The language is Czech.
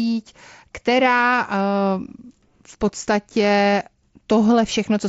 síť, která v podstatě tohle všechno, co